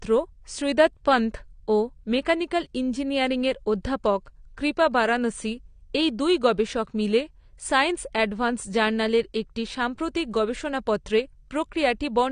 শ্রীদাথ পনত ও মেকানিক্যাল ইঞ্জিনিয়ারিংয়ের অধ্যাপক কৃপা বারাণসী এই দুই গবেষক মিলে সায়েন্স অ্যাডভান্স জার্নালের একটি সাম্প্রতিক গবেষণাপত্রে প্রক্রিয়াটি